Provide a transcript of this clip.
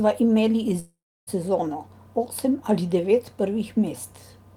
sva imeli sezono, osem ali devet prvih mest.